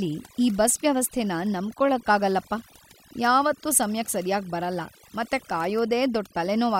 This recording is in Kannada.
ಈ ಬಸ್‌ ವ್ಯವಸ್ಥೆನ ನಂಬ್ಕೊಳಕ್ಕಾಗಲ್ಲಪ್ಪ, ಯಾವತ್ತೂ ಸಮ್ಯಕ್ ಸರ್ಯಾಗ್ ಬರಲ್ಲ ಮತ್ತೆ ಕಾಯೋದೇ ದೊಡ್‌ ತಲೆನೋವ್‌